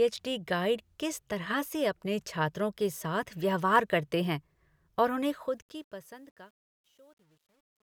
PH. D. Guide किस तरह से अपने छात्रों के साथ व्यवहार करते हैं और उन्हें खुद की पसंद का शोध विषय चुनने